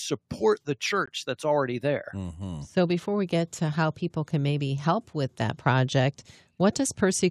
support the church that's already there. Mm-hmm. So before we get to how people can maybe help with that project, what does